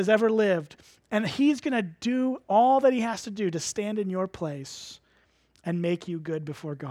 has ever lived. And he's going to do all that he has to do to stand in your place and make you good before God.